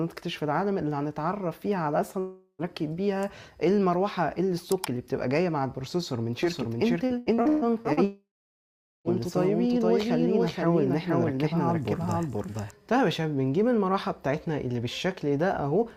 اكتشف العالم اللي هنتعرف فيها على أسهل نركب بيها المروحة اللي السوك اللي بتبقى جاية مع البروسيسور من شركة انتل، رمضان كريم وأنتم طيبين وخلينا نحاول إن احنا نركبها على البوردة. طيب يا شباب بنجيب المراحه بتاعتنا اللي بالشكل ده اهو